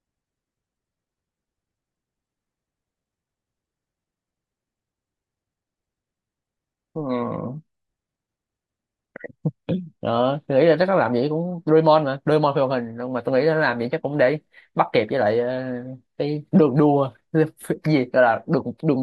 Ừ. Đó, tôi nghĩ là chắc nó làm gì cũng Doraemon mà Doraemon phim hoạt hình nhưng mà tôi nghĩ nó làm gì chắc cũng để bắt kịp với lại ờ, cái đường đua cái gì gọi là đường đường